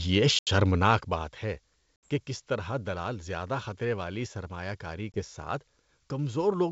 یہ شرمناک بات ہے کہ کس طرح دلال زیادہ خطرے والی سرمایہ کاری کے ساتھ کمزور لوگوں